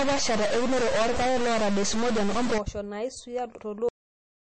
enkitapaashata eunore oorpaek loota desmodium ompoosho naisuya toloontoluo